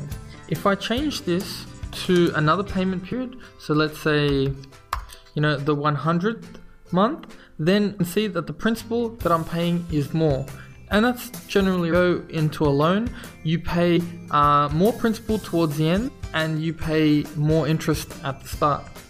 If I change this to another payment period, so let's say, you know, the 100th month, then see that the principal that I'm paying is more. And that's generally go into a loan, you pay uh, more principal towards the end and you pay more interest at the start.